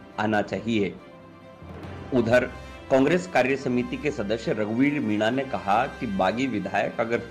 आना चाहिए उधर कांग्रेस कार्य समिति के सदस्य रघुवीर मीणा ने कहा कि बागी विधायक अगर